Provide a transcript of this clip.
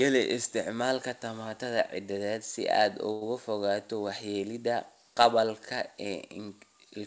isticmaalka tamarta cadceedda si aad uga fogaato waxyeelada qalabka